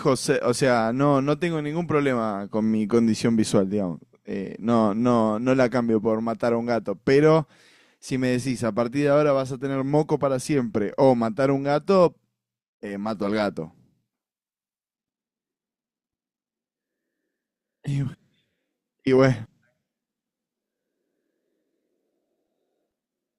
se- o sea, no, no tengo ningún problema con mi condición visual, digamos. Eh, no, no, no la cambio por matar a un gato, pero si me decís, a partir de ahora vas a tener moco para siempre, o matar a un gato, eh, mato al gato. Y, bu- y bueno,